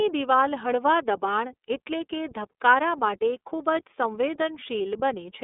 દિવાલ હળવા દબાણ, એટલે કે ધબકારા માટે ખૂબ જ સંવેદનશીલ બને છે.